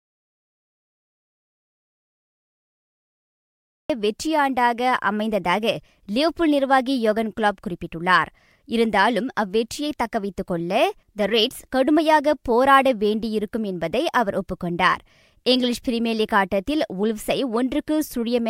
வெற்றியாண்டாக அமைந்ததாக லியோபுல் நிர்வாகி யோகன் கிளாப் குறிப்பிட்டுள்ளார் இருந்தாலும் அவ்வெற்றியை தக்கவைத்துக் கொள்ள த ரெட்ஸ் கடுமையாக போராட வேண்டியிருக்கும் என்பதை அவர் ஒப்புக்கொண்டார் இங்கிலீஷ் பிரீமியர் லீக் ஆட்டத்தில் உல்வ்ஸை ஒன்றுக்கு சுழியமென